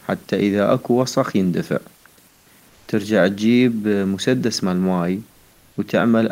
حتى اذا اكو وصخ يندفع - ترجع اتجيب مسدس مال ماي واعمل